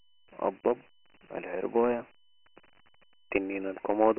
الضب ،الحربوية ، تنين الكمودو